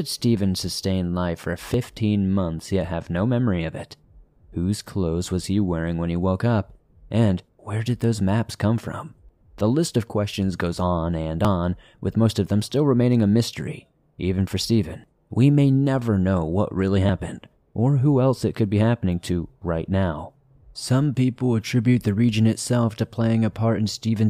Stephen sustain life for 15 months yet have no memory of it? Whose clothes was he wearing when he woke up? And where did those maps come from? The list of questions goes on and on, with most of them still remaining a mystery, even for Stephen. We may never know what really happened, or who else it could be happening to right now. Some people attribute the region itself to playing a part in Stephen's